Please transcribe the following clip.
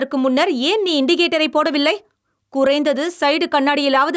முன்னர் ஏன் நீ இண்டிகேட்டரைப் போடவில்லை? குறைந்தது சைடு கண்ணாடியிலாவது